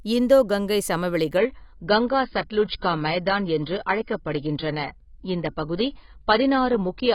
இந்தோ கங்கை சமவெளிகள் 'கங்கா-சட்லுஜ் கா மைதான்' என்று அழைக்கப்படுகின்றன, இந்த பகுதி பதினாறு முக்கிய